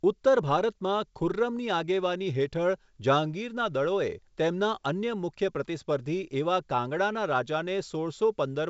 ઉત્તર ભારતમાં, ખુર્રમની આગેવાની હેઠળ જહાંગીરના દળોએ તેમના અન્ય મુખ્ય પ્રતિસ્પર્ધી એવા કાંગડાના રાજાને સોળસો પંદરમાં